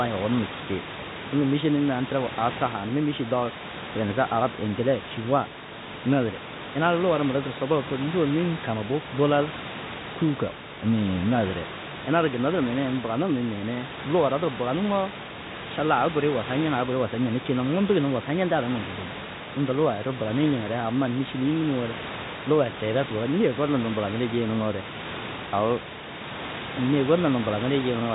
owor numa cî cii. Unnu mîšil inta an tira au tira haanimmi mîšil doo fusãŋese arab eŋkile šûnuwaa. Naazire ina ara luga ara mura duro sob oko luga mire înni? Kamebu bulal kûka inii naazire. Ina ara ginna duro meenaa ini buranim ni neene luga ara duro buranuŋoo šalla au gurii wasaa ñeŋ au gurii wasaa ñenni. Ciina munduu ginna wasaa ñendigaare mundu bin. Inda lugaa errim buranii ñiŋare ama mîšil înni nuŋoore? Lugaa teere bura nêe gonir ni buranirii jii nuŋoore au nêe gonir ni buraniri jii nuŋoore